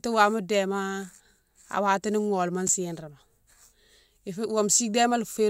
wamou déma a watini gholma chiréma, ifou, wonfou sigue déma férine